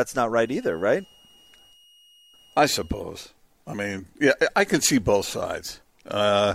that's not right either, right? I suppose. I mean, yeah, I can see both sides. Uh,